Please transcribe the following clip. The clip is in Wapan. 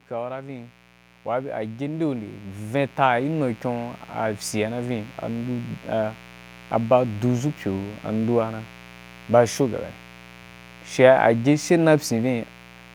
pwa ra yi ya vin wa agye nde gu nde vin ta gi nukyon afyi na vi ni, andu a aba du zu pwo a a ndu a na ba sho ai fye’a agye na pyin vini,